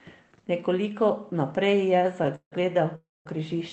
Nekoliko naprej je zagledal križišče.